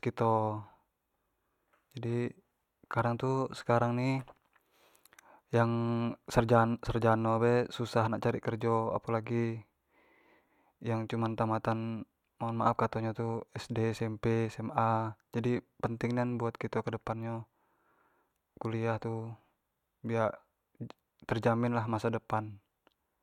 kito jadi kadang tu sekarang ni, yang sarjan-sarjano bae susah nyari kerjo apo lagi yang cuman tamatan mohon maaf kato nyo tu cuman sd, smp, SMA jadi penting nian buat kito kedepa nyo kuliah tu biak ter-terjamin lah masa depan.